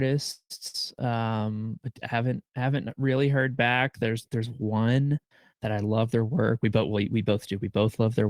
artists, um, but haven't haven't really heard back. There's there's one that I love their work. We both we, we both do. We both love their